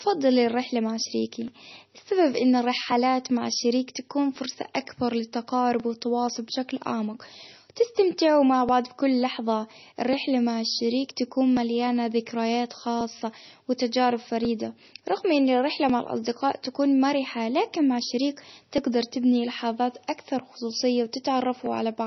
،أفضل الرحلة مع شريكي، بسبب إنه الرحالات مع الشريك تكون فرصة أكبر للتقارب والتواصل بشكل أعمق، تستمتعوا مع بعض في كل لحظة، الرحلة مع الشريك تكون مليانة ذكريات خاصة وتجارب فريدة، رغم إن الرحلة مع الأصدقاء تكون مرحة لا كان مع شريك تقدر تبني لحظات أكثر خصوصية وتتعرفوا على بعض